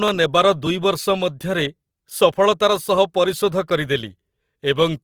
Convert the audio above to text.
ନେବାର ୨ ବର୍ଷ ମଧ୍ୟରେ ସଫଳତାର ସହ ପରିଶୋଧ କରିଦେଲି ଏବଂ